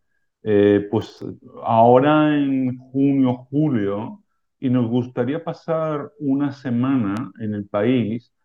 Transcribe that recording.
eh, pues ahora en junio, julio, y nos gustaría pasar una semana en el país.